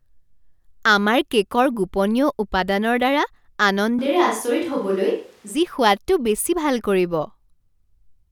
আমাৰ কে'কৰ গোপনীয় উপাদানৰ দ্বাৰা আনন্দৰে আচৰিত হ'বলৈ, যি সোৱাদটো বেছি ভাল কৰিব।